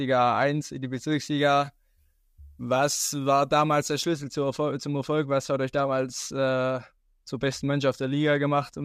Kreisliga 1 in die Bezirksliga. Was war damals der Schlüssel zum Erfolg? Zum Erfolg? Was hat euch damals äh, zur besten Mannschaft der Liga gemacht, um